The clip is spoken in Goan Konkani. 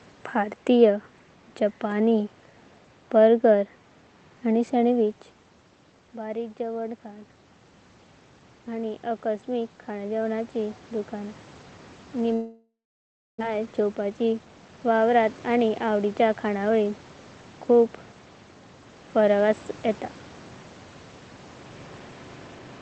लग्नाची इच्छगटा तयार जावांक शकता।